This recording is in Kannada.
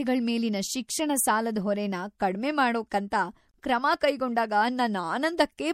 ಮೇಲಿನ ಶಿಕ್ಷಣ ಸಾಲದ್ ಹೊರೆನ ಕಡ್ಮೆ ಮಾಡೋಕಂತ ಕ್ರಮ ಕೈಗೊಂಡಾಗ ನನ್‌ ಆನಂದಕ್ಕೆ